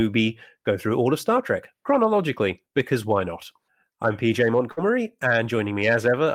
newbie go through all of Star Trek chronologically, because why not? I'm PJ Montgomery, and joining me as ever